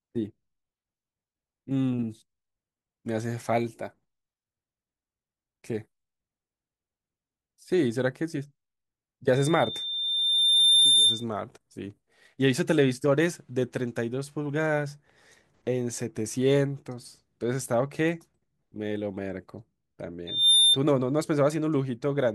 sí, mm, me hace falta. ¿Qué? Sí, ¿será que sí? Ya es Smart. Sí, ya es Smart, sí. Y he visto televisores de 32 pulgadas en setecientos Entonces, ¿estado qué? Me lo merco también. Tú no, no, no has pensado haciendo un lujito grande.